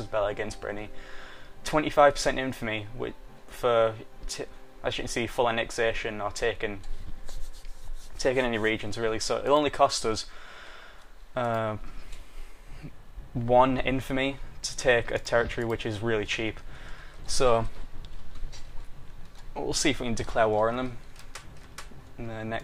Belli against Brittany. 25% infamy which for, as you can see, full annexation or taken, taken any regions really. So it will only cost us uh, one infamy to take a territory which is really cheap. So we'll see if we can declare war on them in the next